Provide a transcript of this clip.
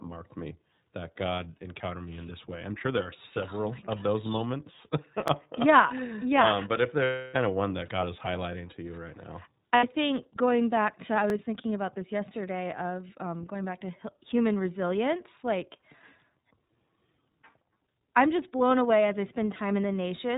marked me, that God encountered me in this way? I'm sure there are several oh of those moments. yeah, yeah. Um, but if there's kind of one that God is highlighting to you right now. think going back to, I was thinking about this yesterday of um, going back to human resilience, like – I'm just blown away as I spend time in the nations